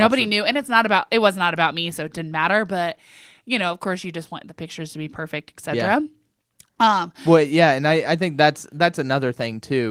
Nobody awesome. knew, and it's not about. It was not about me, so it didn't matter. But you know, of course, you just want the pictures to be perfect, etc. Yeah. Um, well, yeah, and I, I think that's that's another thing too.